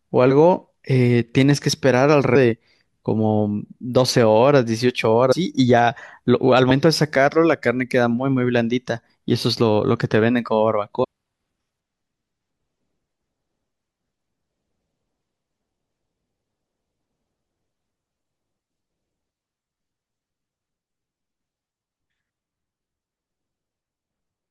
o algo luego eh, tienes que esperar alrededor de como 12 horas, 18 horas, así, y ya lo- al momento de sacarlo, la carne queda muy, muy blandita, y eso es lo, lo que te venden como barbacoa.